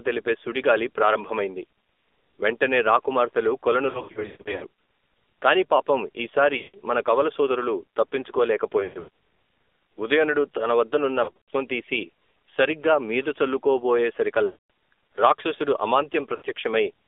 తెలిపే సుడిగాలి ప్రారంభమైంది వెంటనే రాకుమార్తెలు కొలనులోకి వెళ్లిపోయారు కాని పాపం ఈసారి మన కవలసోదరులు తప్పించుకోలేక పోయారు ఉదయనుడు తనవద్దనున్న భస్మం తీసి సరీగ్గా మీదచల్లుకోబోయేసరికల్లా రాక్షసుడు అమాంతం ప్రత్యక్షమై